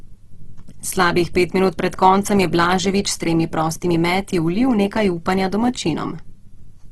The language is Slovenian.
Slabih pet minut pred koncem je Blaževič s tremi prostimi meti vlil nekaj upanja domačinom.